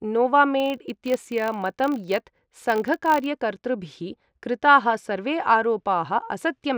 Novamed इत्यस्य मतं यत् संघकार्यकर्तृभिः कृताः सर्वे आरोपाः असत्यम्